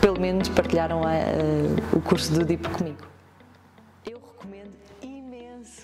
pelo menos partilharam eh, o curso do DIP comigo. Eu recomendo imenso